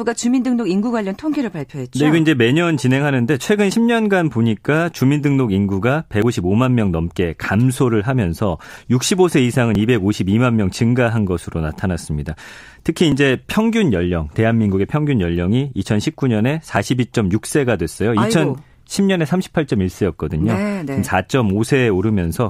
주민등록 인구 관련 통계를 발표했죠. 네, 이거 이제 매년 진행하는데 최근 10년간 보니까 주민등록 인구가 155만 명 넘게 감소를 하면서 65세 이상은 252만 명 증가한 것으로 나타났습니다. 특히 이제 평균 연령, 대한민국의 평균 연령이 2019년에 42.6세가 됐어요. 아이고. 10년에 38.1세였거든요. 네, 네. 4.5세에 오르면서